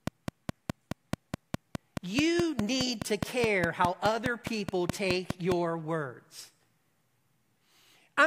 You need to care how other people take your words. I'm